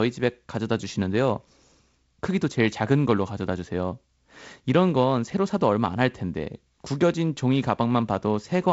집에 가져다 주시는데요. 크기도 제일 작은 걸로 가져다 주세요. 이런 건 새로 사도 얼마 안 할 텐데 구겨진 종이 가방만 봐도 새 거